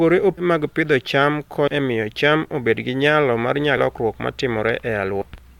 mag pidho cham konyo e miyo cham obed gi nyalo mar nyagore lokruok ma timore e alwora.